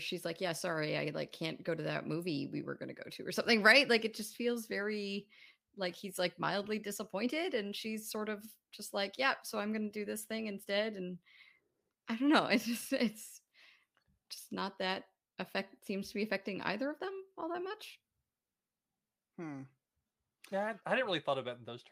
she's like, "Yeah, sorry, I like can't go to that movie we were going to go to or something," right? Like it just feels very like he's like mildly disappointed and she's sort of just like, "Yeah, so I'm going to do this thing instead." And I don't know, it's just it's just not that affect seems to be affecting either of them all that much. Hmm. Yeah, I didn't really thought of it in those